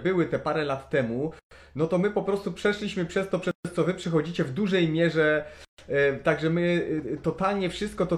były te parę lat temu, no to my po prostu przeszliśmy przez to, przez co wy przechodzicie w dużej mierze, e, także my e, totalnie wszystko to,